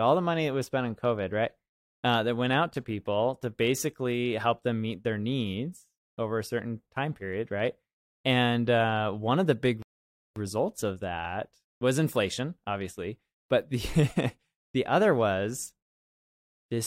all the money that was spent on COVID, right? Uh, that went out to people to basically help them meet their needs over a certain time period, right? And uh, one of the big results of that was inflation, obviously, but the the other was this